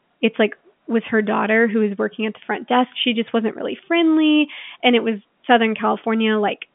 it's like was her daughter who was working at the front desk. She just wasn't really friendly, and it was Southern California, like